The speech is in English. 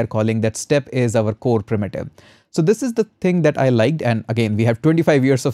calling that step is our core primitive. So this is the thing that I liked. And again, we have 25 years of